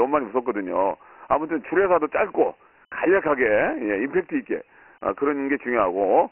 너무 많이 웃었거든요. 아무튼 줄에사도 짧고 간략하게 예, 임팩트 있게 아, 그런 게 중요하고